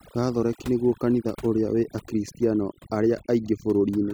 Gatholeki nĩguo kanitha ũrĩa wĩ Akristiano arĩa aingĩ bũrũri-inĩ.